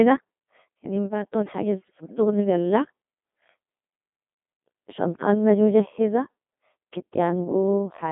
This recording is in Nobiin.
mereda, inenbaton hajiz fondogni gala, shantanga jo jehiza keti ango